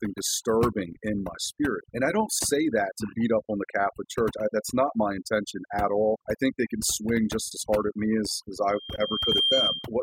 disturbing in my spirit. And I don't say that to mm. beat up on the Catholic Church. I, that's not my intention at all. I think they can swing just as hard at me as, as I ever could at them. What